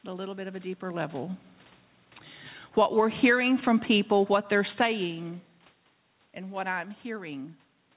at a little bit of a deeper level. What we're hearing from people, what they're saying, and what I'm hearing